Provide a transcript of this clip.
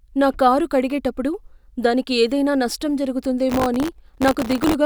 నా కారు కడిగేటప్పుడు దానికి ఏదైనా నష్టం జరుగుతుందేమో అని నాకు దిగులుగా